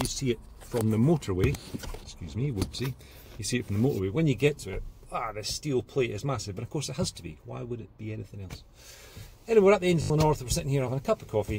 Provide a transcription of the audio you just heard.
see it from the motorway, excuse me, whoopsie, you see it from the motorway. When you get to it, ah, the steel plate is massive, but of course it has to be. Why would it be anything else? Anyway, we're at the Angel of the North, we're sitting here having a cup of coffee,